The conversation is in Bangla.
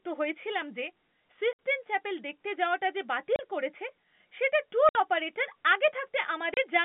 হয়েছিলাম যে, সিস্টিন চ্যাপেল দেখতে যাওয়াটা যে বাতিল করেছে, সেটা ট্যুর অপারেটর আগে থাকতে আমাদের